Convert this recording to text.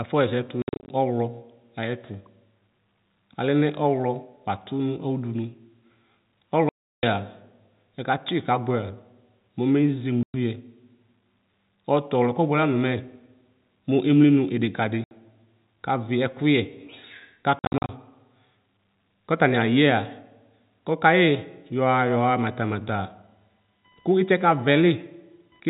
Nafɔ xɛsɛ ɔwlɔ ayɛtʋ alɛnɛ ɔwlɔ wadʋ nʋ awʋdʋnʋ ɔwlɔ ɛfɛa ɛkatui kabʋɛ a momezemo dʋyɛ ɔtʋ ɔwlɔɛ kabʋɛ lanʋ mɛ mʋ ɛmli nʋ idikadi kavi ɛkuyɛ kaka ma tatani ayɛa kɔkayɛ yɔxa mata mata ko itiɛka vɛli